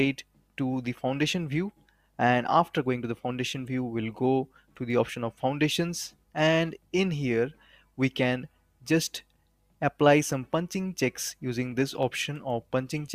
to the foundation view and after going to the foundation view, we'll go to the option of foundations and in here, we can just apply some punching checks using this option of punching